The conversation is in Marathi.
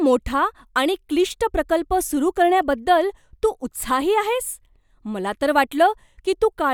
मोठा आणि क्लिष्ट प्रकल्प सुरू करण्याबद्दल तू उत्साही आहेस? मला तर वाटलं की तू